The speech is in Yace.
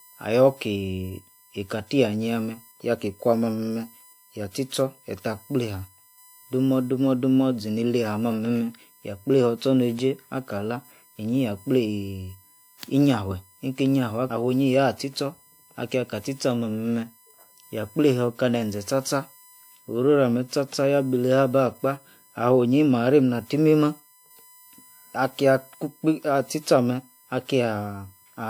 ah yor ki eika- ti- ah nyi yah meh, yaki kwor meh ah- meh- meh, yah- tchi- tchor ettah gbleiha. dumor- dumor- dumor zini heiha ah meh- met meh. yah gbleiha, or- tchorneijie akala, inyi yagblei hi inyafue, inki- inyafie aḥ ahfuinyi- yah tchi- tchor, kia ka tchi tchor ah- meh- meh yah gbleiha eikanenza tcha- tcha, orọri ah meh tcha- tcha yabileiha abu- kpah. awinyi marim nah ti mei mah. akia- tchi- tchọr ah- meh, akian